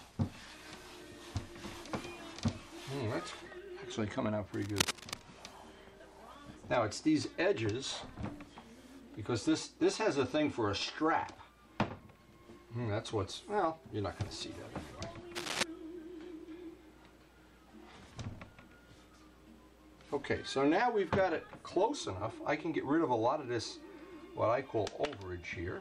coming out pretty good. Now it's these edges, because this, this has a thing for a strap. Hmm, that's what's, well, you're not going to see that anyway. Okay, so now we've got it close enough, I can get rid of a lot of this, what I call overage here,